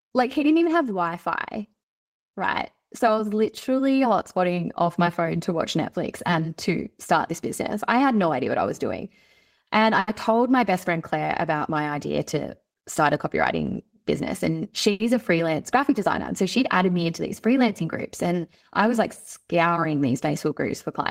like, he didn't even have Wi Fi, right? So I was literally hotspotting off my phone to watch Netflix and to start this business. I had no idea what I was doing. And I told my best friend Claire about my idea to start a copywriting business and she's a freelance graphic designer. And so she'd added me into these freelancing groups and I was like scouring these Facebook groups for